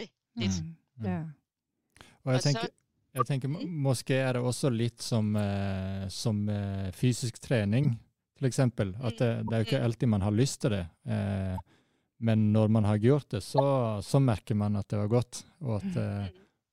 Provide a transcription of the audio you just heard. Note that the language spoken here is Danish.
mm. lidt. Mm, mm. Ja. Og jeg tænker, jeg tænker mm. måske er det også lidt som, øh, som øh, fysisk træning, til eksempel. At mm. det, det er jo ikke mm. altid, man har lyst til det. Øh, men når man har gjort det, så, så mærker man, at det var godt, og at det øh,